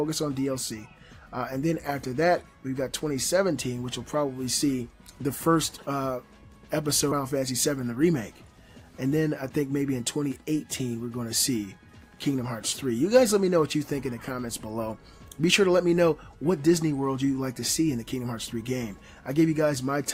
focus on DLC. Uh, and then after that, we've got 2017, which will probably see the first uh, episode Final Fantasy VII, the remake. And then I think maybe in 2018, we're going to see Kingdom Hearts 3. You guys let me know what you think in the comments below. Be sure to let me know what Disney World you'd like to see in the Kingdom Hearts 3 game. I gave you guys my